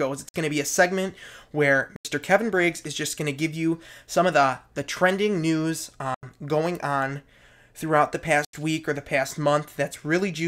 goes. It's going to be a segment where Mr. Kevin Briggs is just going to give you some of the, the trending news um, going on throughout the past week or the past month that's really